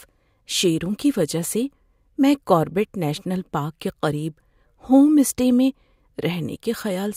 شیروں کی وجہ سے میں کاربیٹ نیشنل پارک کے قریب ہوم اسٹے میں رہنے کے خیال